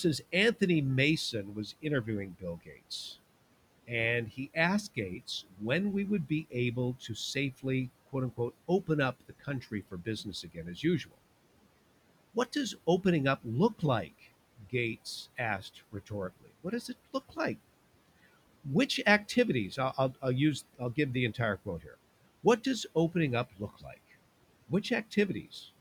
Anthony Mason was interviewing Bill Gates, and he asked Gates when we would be able to safely, quote unquote, open up the country for business again as usual. What does opening up look like? Gates asked rhetorically. What does it look like which activities? I'll, I'll, I'll use. I'll give the entire quote here. What does opening up look like? Which activities,